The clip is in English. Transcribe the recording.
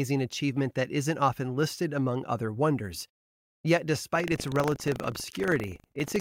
achievement that isn't often listed among other wonders Yet, despite its relative obscurity, its